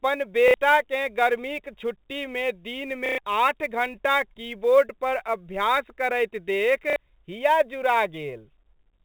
अपन बेटाकेँ गर्मीक छुट्टीमे दिनमे आठ घण्टा कीबोर्ड पर अभ्यास करैत देखि हिया जुड़ा गेल।